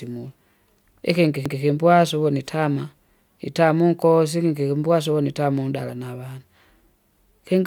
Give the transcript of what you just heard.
muwe, ikingi ikimbwaso vunitama, itamunkose ikingi ikibwaso unita mundala navana.